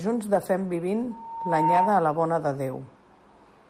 dejuns de fem vivint l'anyada a la bona de Déu.